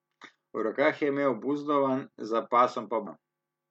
V rokah je imel buzdovan, za pasom pa